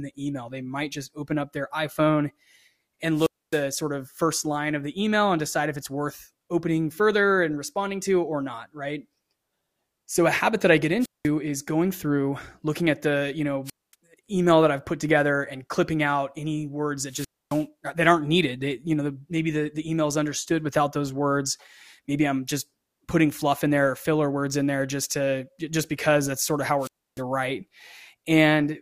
the email. They might just open up their iPhone and the sort of first line of the email and decide if it's worth opening further and responding to or not, right? So a habit that I get into is going through looking at the, you know, email that I've put together and clipping out any words that that aren't needed. They, you know, the, maybe the, the email is understood without those words maybe I'm just putting fluff in there or filler words in there just to just because that's sort of how to write. And